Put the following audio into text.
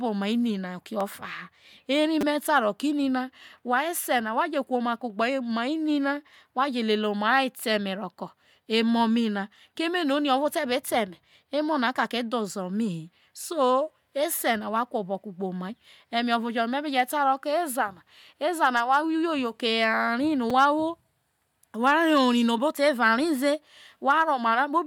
wha ese na emo mia na eme ovo jo eza na wha wo uyoyor te eya ra woho